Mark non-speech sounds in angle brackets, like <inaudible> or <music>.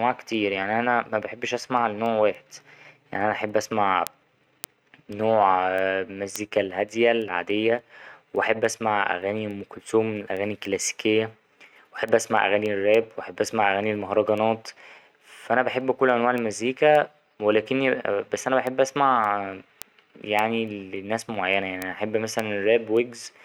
كتير يعني أنا مبحبش أسمع لنوع واحد يعني أنا بحب أسمع نوع مزيكا الهادية العادية وأحب أسمع أغاني أم كلثوم أغاني كلاسيكية وأحب أسمع أغاني الراب وأحب أسمع أغاني المهرجانات فا أنا بحب كل أنواع المزيكا <unintelligible> بس أنا بحب أسمع يعني لناس معينة يعني أحب مثلا الراب ويجز